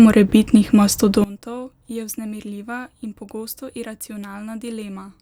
morebitnih mastodontov, je vznemirljiva in pogosto iracionalna dilema.